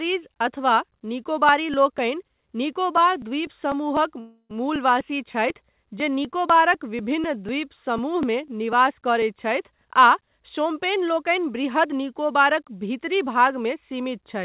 अथवा निकोबारी लोकनि निकोबार द्वीप समूहक मूलवासी छथि जे निकोबारक विभिन्न द्वीप समूहमे निवास करैत छथि आ शोम्पेन लोकनि वृहद् निकोबारक भीतरी भागमे सीमित